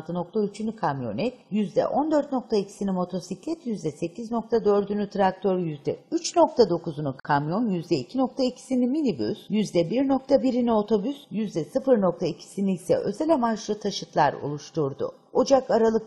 %16.3'ünü kamyonet, %14.2'sini motosiklet, %8.4'ünü traktör, %3.9'unu kamyon, %2.2'sini minibüs, %1.1'ini otobüs, %0.2'sini ise özel amaçlı taşıtlar oluşturdu دو Ocak-Aralık